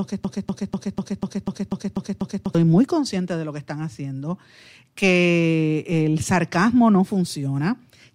estoy muy consciente de lo que están haciendo, que el sarcasmo no funciona,